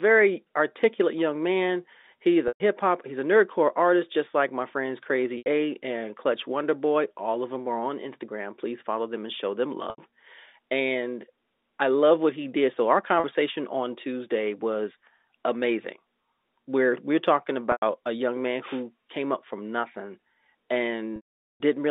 very articulate young man. He's hip hop, he's a nerdcore artist, just like my friends Crazy A and Clutch Wonder Boy. All of them are on Instagram. Please follow them and show them love. And I love what he did. So our conversation on Tuesday was amazing where we're talking about a young man who came up from nothing and didn't